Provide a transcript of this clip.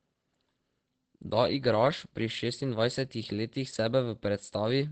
Da igraš pri šestindvajsetih letih sebe v predstavi,